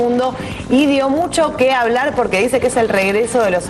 mundo y dio mucho que hablar porque dice que es el regreso de los